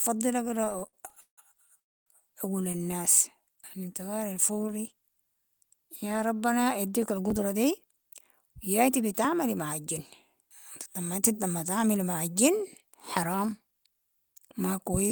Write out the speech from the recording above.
بفضل اقرأ، اقول الناس الانتقال الفوري، يا ربنا يديك القدرة دي، يا انتي بتعملي مع الجن، لما انتي لما تعملي مع الجن حرام، ما كويس،